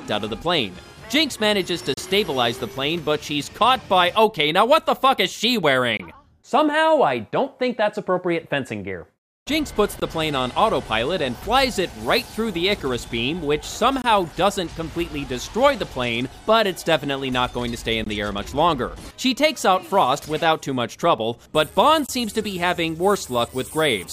out of the plane. Jinx manages to stabilize the plane, but she's caught by okay, now what the fuck is she wearing? Somehow, I don't think that's appropriate fencing gear. Jinx puts the plane on autopilot and flies it right through the Icarus beam, which somehow doesn't completely destroy the plane, but it's definitely not going to stay in the air much longer. She takes out Frost without too much trouble, but Bond seems to be having worse luck with Graves.